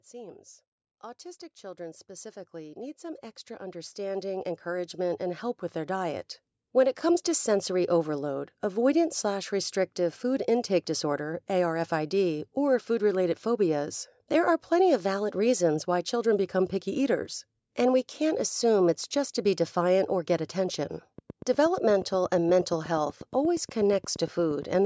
seems. Autistic children specifically need some extra understanding, encouragement, and help with their diet. When it comes to sensory overload, avoidant slash restrictive food intake disorder, ARFID, or food related phobias, there are plenty of valid reasons why children become picky eaters. And we can't assume it's just to be defiant or get attention. Developmental and mental health always connects to food and